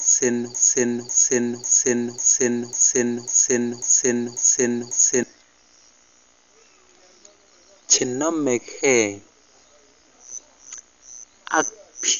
besenuokik chenome kei ak